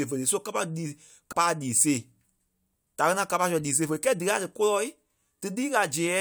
sêe fé díyêei so kâpa líi- pá a lii sêei. Dâa kɛ́ nâa kâpa sɔlɔ ɓói lii sêe fé dí, kɛ́ɛ díkɛɛ a dí kôloɔi, dílii è kɛ̀ a zèɛɛ.